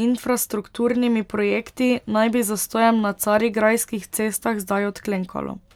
infrastrukturnimi projekti naj bi zastojem na carigrajskih cestah zdaj odklenkalo.